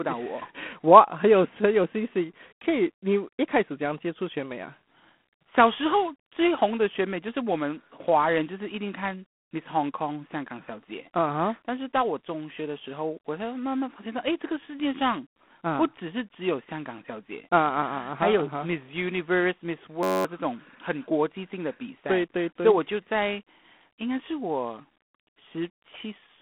倒我。我很有很有信心，可以。你一开始怎样接触选美啊？小时候最红的选美就是我们华人，就是一定看 Miss Hong Kong 香港小姐。嗯哼。但是到我中学的时候，我才慢慢发现到，哎，这个世界上不只是只有香港小姐。嗯嗯嗯。还有 Miss Universe、Miss World 这种很国际性的比赛。对对。所以我就在。应该是我十七岁